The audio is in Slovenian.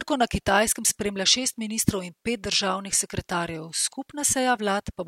na Kitajskem spremlja šest ministrov in pet državnih sekretarjev, skupna seja vlad pa